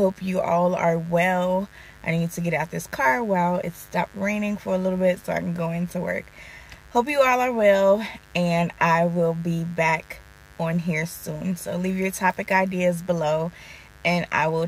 hope you all are well i need to get out this car while it stopped raining for a little bit so i can go into work hope you all are well and i will be back on here soon so leave your topic ideas below and i will